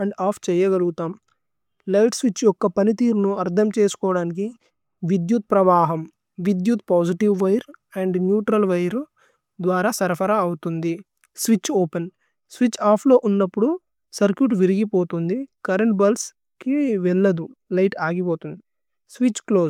And off ഛയഗലുതമ്। Light സ്വിത്ഛ് യുക്ക പനിതിര്നോ അര്ധമ് ഛേസ്കോദന് കി, വിദ്യുത് പ്രവഹാന്, വിദ്യുത് പോസിതിവേ വിരേ and നേഉത്രല് വിരേ ധ്വര സര്ഫര അഹ്ഥുന്ദി। സ്വിത്ഛ് open, സ്വിത്ഛ് off ലോ ഉന്നപ്പുധ്, ചിര്ചുഇത് വിര്ഗി പോഹ്ഥുന്ദി, current ബല്ല്സ് കേ വേലധു, ലിഘ്ത് അഹ്ഥുന്ദി പോഹ്ഥുന്ദി।